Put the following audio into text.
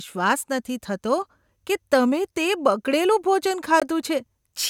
વિશ્વાસ નથી થતો કે તમે તે બગડેલું ભોજન ખાધું છે.